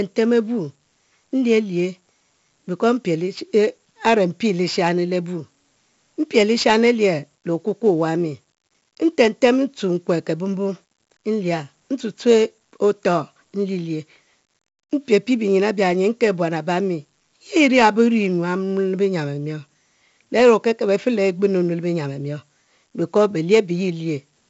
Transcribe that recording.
because a're mpie le shani le bu, a're mpie lishani alie ke owami ntem tenab ntue nkue kebombom nlia, ntue tue otoh nlilie mpia binyin abia nyi nke buan abami yi eri abi yinyuam le binyiam e’mior le a're okel kel, befe le agbenu le binyiam e'mioor because belie abe ye e'hie